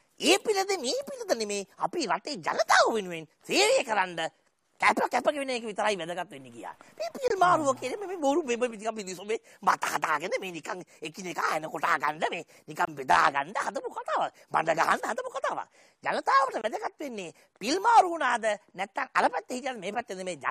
ඒ පිළද මේ පිළද නෙමේ අපි රටේ ජනතාව වෙනුවෙන් සේවය කරන්න කැප කැප වෙන එක විතරයි වැදගත් වෙන්න කියා. මේ පිල් මාරුව කියන්නේ මේ බොරු බෙබ නිකන් මිනිස්සු මේ මත හදාගෙන මේ නිකන් එකිනෙක අයන කොටා ගන්න මේ නිකන් බෙදා ගන්න හදපු කතාව. බඳ ගන්න හදපු කතාව. ජනතාවට වැදගත් වෙන්නේ පිල් මාරු වුණාද නැත්නම් අර පැත්තේ හිටියද මේ පැත්තේ මේ